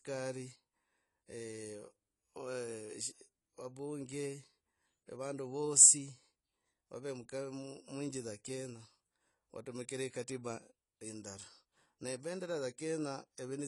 vaskari, eeh eeh vabunge vandu vasi vave muka, muinchi za kenya vatumikiraa katiba indara. Ne bendera za kenya kuve ne